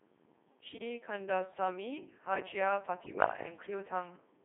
G Kandasamy Hajjah Fatimah and Cleo Thang